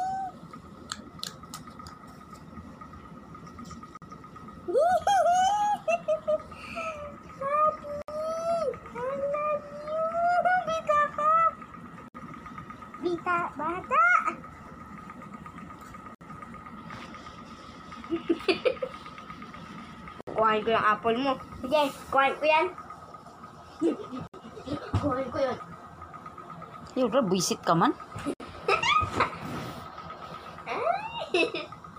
Kuhain ko yung apple mo. Sige, kuhain ko yan. Kunin ko yun. Yura, buisit ka man.